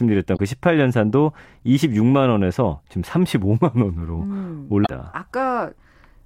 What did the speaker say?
말씀드렸던 그 18년산도 26만 원에서 지금 35만 원으로 음. 올랐다고 합니다. 아까